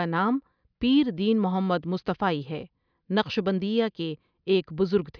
نام پیر دین محمد مصطفائی ہے نقشبندیہ کے ایک بزرگ